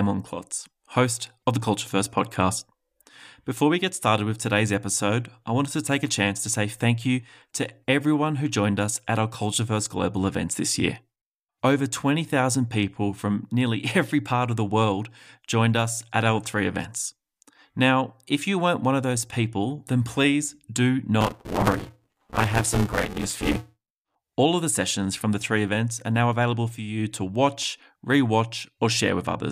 Damon Klotz, host of the Culture First podcast. Before we get started with today's episode, I wanted to take a chance to say thank you to everyone who joined us at our Culture First Global events this year. Over 20,000 people from nearly every part of the world joined us at our three events. Now, if you weren't one of those people, then please do not worry. I have some great news for you. All of the sessions from the three events are now available for you to watch, rewatch, or share with others.